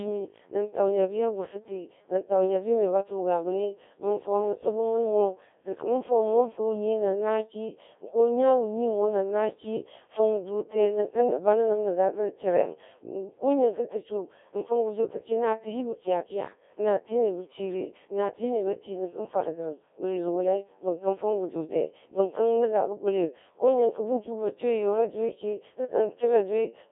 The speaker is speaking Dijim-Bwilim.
dəjimi nən taʊ nyabi a gʊsʊti nən taʊ nyubi wə me ba tʊgabəni mən faʊ mən sʊbəmən mo kə kəmən faʊ mo faʊ nyi nan naki ko nyuwʊ nyi mo nan na ki, fʊng jʊte nyənkə nəbba nənəm nənga rəyəng chəreng, ku nyənke tə chʊ fʊngbə jʊtəki natiibə kəyakəya nutii me bə chire, natii me ba chi nyənkənfarə gərəng bəri rə wʊlai bərkəng fʊngbə jʊte bən kəng nənya bə gʊlər ku nyənkə bən chʊ bwechʊwi yʊra jʊwiki kə kən chər ajʊwi